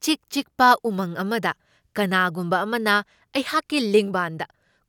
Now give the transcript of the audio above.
ꯏꯆꯤꯛ ꯆꯤꯛꯄ ꯎꯃꯪ ꯑꯃꯗ ꯀꯅꯥꯒꯨꯝꯕ ꯑꯃꯅ ꯑꯩꯍꯥꯛꯀꯤ ꯂꯦꯡꯕꯥꯟꯗ